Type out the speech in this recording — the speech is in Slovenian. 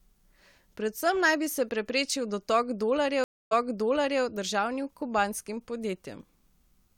Predvsem naj bi se preprečil dotok dolarjev državnim kubanskim podjetjem.